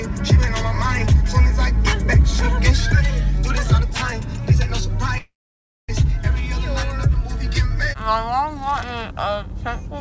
my mom a Chick-fil-A